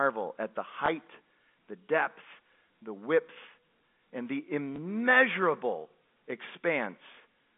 marvel at the height, the depth, the width, and the immeasurable expanse